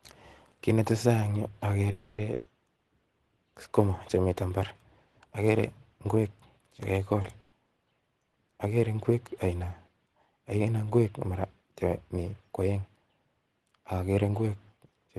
Kiit netesetaa en yuu okere sukuma chemiten imbar, okere ing'wek chakakikol, akere ing'wek aina mara Mii ko oeng, okokere ing'wek